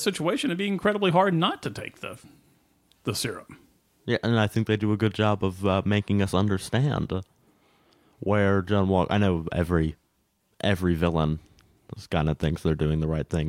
situation it'd be incredibly hard not to take the the serum. Yeah, and I think they do a good job of uh, making us understand where John Walker. I know every every villain kind of thinks they're doing the right thing,